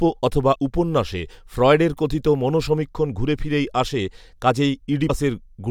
অথবা উপন্যাসে ফ্রয়েডের কথিত মনঃসমীক্ষণ ঘুরেফিরেই আসে কাজেই ইডিপাস